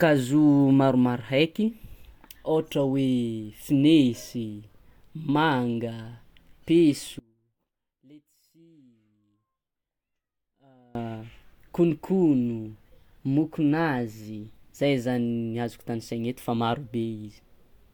voankazo maromaro heky, ôhatra hoe finesy, manga, peso, ledisy, konokono, mokonazy, zay zany ny azoko tanisaina eto fa marobe izy.